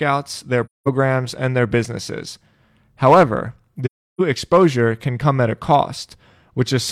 workouts, their programs, and their businesses. However, this exposure can come at a cost, which is